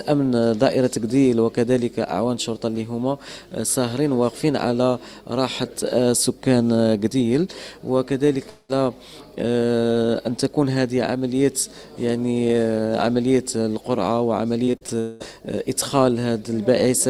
امن دائره قديل وكذلك اعوان الشرطه اللي هما آه، ساهرين واقفين على راحه آه، سكان آه، قديل وكذلك على ان تكون هذه عمليه يعني عمليه القرعة وعملية آه، إدخال هذا البائع